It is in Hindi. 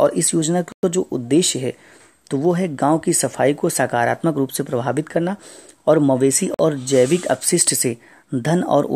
और इस योजना का जो उद्देश्य है तो वो है गांव की सफाई को सकारात्मक रूप से प्रभावित करना और मवेशी और जैविक अपशिष्ट से धन और